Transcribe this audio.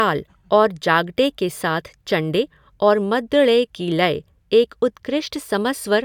और जागटे के साथ चण्डे और मद्दळे की लय एक उत्कृष्ट समस्वर